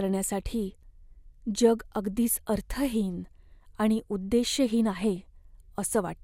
करण्यासाठी जग अगदीच अर्थहीन आणि उद्देश्यहीन आहे असं